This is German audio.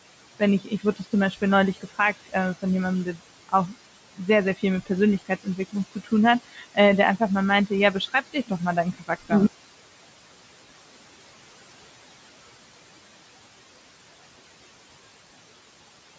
wenn ich, ich wurde das zum Beispiel neulich gefragt äh, von jemandem, der auch sehr, sehr viel mit Persönlichkeitsentwicklung zu tun hat, äh, der einfach mal meinte, ja, beschreib dich doch mal deinen Charakter. Mhm. Und